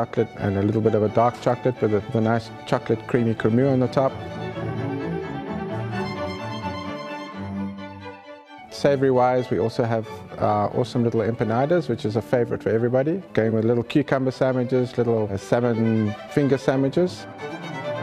chocolate and a little bit of a dark chocolate with a, with a nice chocolate creamy cremeux on the top. Savory-wise, we also have uh, awesome little empanadas, which is a favorite for everybody, going with little cucumber sandwiches, little uh, salmon finger sandwiches.